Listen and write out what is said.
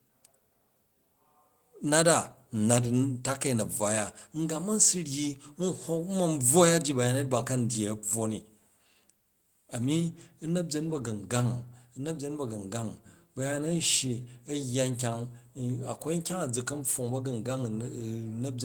nat a nat ntukai na̱buwa a̱ ya n ga ma̱n su ryyi n hwok n man bvwo yya ji ba̱yanyet ba ka̱n n dyyi a̱ bvwo ni, a̱mi u na̱b yen ba̱gungang, ba̱yaan a̱n shyi a yya nkyang akwai nkyang a zuka̱n pfwong ba̱gungang u na̱byen